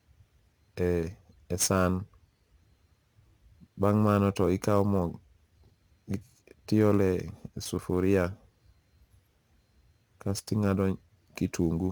e san bang' mano to ikawo mo to iole sufuria kasto ing'ado kitungu